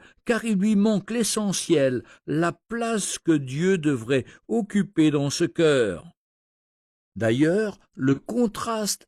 car il lui manque l'essentiel, la place que Dieu devrait occuper dans ce cœur. D'ailleurs, le contraste